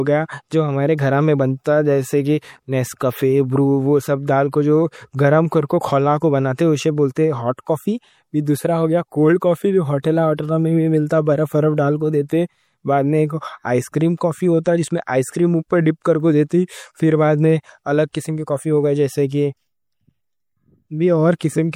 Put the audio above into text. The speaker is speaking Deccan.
ہمارے گھر میں بنتا، جیسے کہ نیس کافی برو وہ سب ڈال کو، جو گرم کر کو کھولا کو بناتے، اسے بولتے ہاٹ کافی بھی، دوسرا ہو گیا کول کافی بھی ہوٹلوں میں بھی ملتا، برف برف ڈال کو دیتے پھر بعد آئس کریم کافی ہوتا، جس میں آئس کریم اوپر ڈِپ کر کو دیتے پھر بعد الگ قسم کے کافی